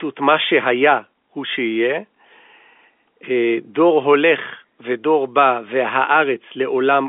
מה שהיה הוא שיהיה. דור הולך ודור בא, והארץ לעולם